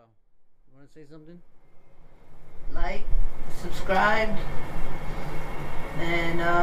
well. You want to say something? Like, subscribe, and uh,